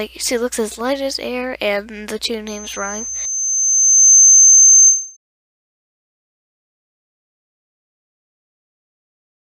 like you see looks as light as air and the two names rhyme.